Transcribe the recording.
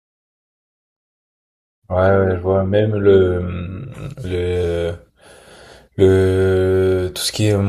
Ouais, ouais, je vois même le, le, le, tout ce qui est